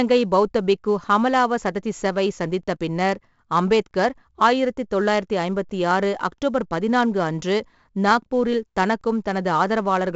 இலங்கை பெளத்த பிக்கு ஹமலாவ சததிஸ்ஸவை சந்தித்த பின்னர், அம்பேத்கர் ஆயிரத்தி தொள்ளாயிரத்தி ஐம்பத்தி ஆறு அக்டோபர் பதினான்கு அன்று நாக்பூரில் தனக்கும் தனது ஆதரவாளர்களுக்கும்